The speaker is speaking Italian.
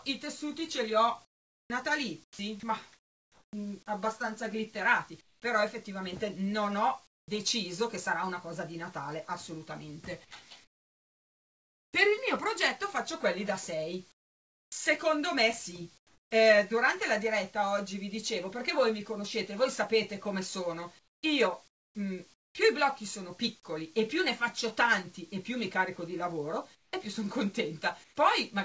i tessuti ce li ho natalizi, ma mh, mm, abbastanza glitterati, però effettivamente non ho deciso che sarà una cosa di Natale, assolutamente. Per il mio progetto faccio quelli da 6. Secondo me sì. Eh, durante la diretta oggi vi dicevo, perché voi mi conoscete, voi sapete come sono. Io mh, mm, più i blocchi sono piccoli e più ne faccio tanti e più mi carico di lavoro e più sono contenta. Poi